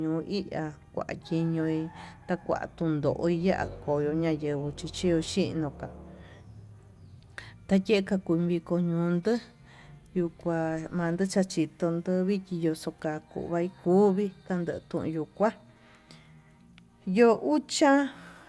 iha akiñui takuan tandoi yuu ihá koyo ña'a yenguo chi chun chin noka tayeka kuu vii kuu ño'o, yunduu yuu kuá kuando chachindo tun ndon vikii yuu xuu kaku veí kuu vitando tuyu kuá yo'ó ucha